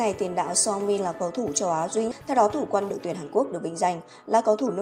này, tiền đạo Song Min là cầu thủ châu Á duy nhất Theo đó, thủ quân đội tuyển Hàn Quốc được vinh danh là cầu thủ nước